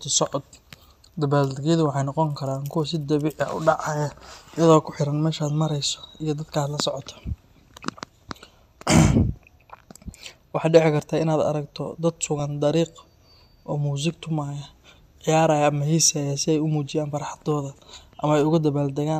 socod, waxa dici lahaa kra inaad aragto dad ciyaaraya,